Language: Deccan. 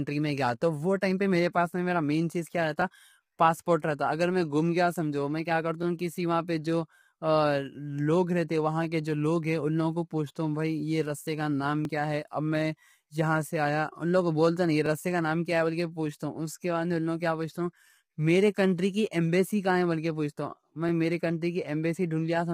کنٹری میں گیا تو وہ ٹائم پہ میرے پاس میرا مین چیز کیا رہتا؟ پاسپورٹ رہتا۔ اگر میں گم گیا سمجھو، میں کیا کرتا ہوں؟ کسی وہاں پہ جو لوگ رہتے، وہاں کے جو لوگ ہیں، ان لوگ کو پوچھتا ہوں: بھائی، یہ رستے کا نام کیا ہے؟ اب میں جہاں سے آیا، ان لوگ کو بولتا نہیں؛ بلکہ پوچھتا ہوں، اس کے بعد ان لوگ کو کیا پوچھتا ہوں: میرے کنٹری کی ایمبیسی کہاں ہے؟ میرے کو اب یہ